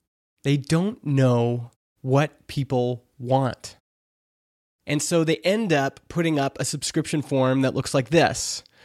they don't know what people want. And so they end up putting up a subscription form that looks like this